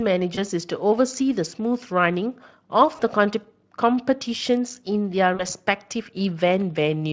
Managers is to oversee the smooth running of the competitions in their respective event venues